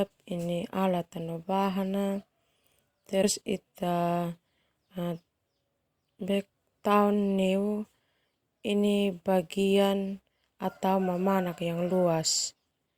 alat no bahan trus ita bisa tao neu mamanak yang luas,